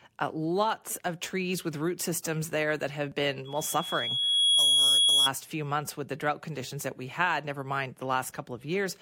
uh, lots of trees with root systems there that have been well suffering over the last few months with the drought conditions that we had, never mind the last couple of years.